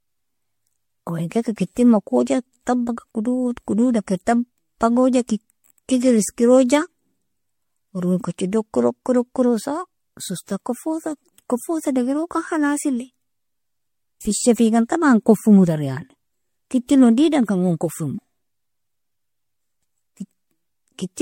awalinkelka kitin makuja tabaga kodod kododaker tabagoja kikiker iskeroja wayarwin kojido oker, oker, oker okerosa sosta kofosa dageroka khalsili fisha fikan taban kofimo tar yani, ketlon digdankangon kofimo keti